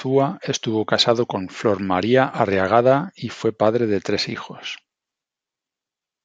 Azúa estuvo casado con Flor María Arriagada y fue padre de tres hijos.